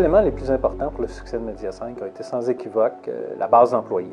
éléments les plus importants pour le succès de Media 5 ont été sans équivoque euh, la base d'employés.